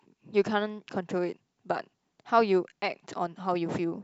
you can't control it but how you act on how you feel